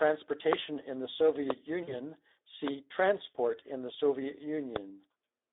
transportation in the Soviet Union, see Transport in the Soviet Union.